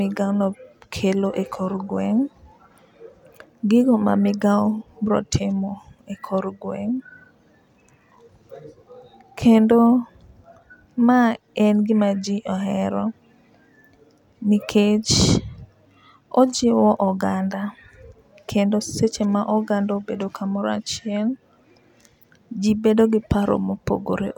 migawo no kelo e kor gweng', gigo ma migawo biro timo e kor gweng'. Kendo ma en gima ji ohero nikech ojiwo oganda kendo seche ma oganda obedo kamoro achiel ji bedo gi paro mopogore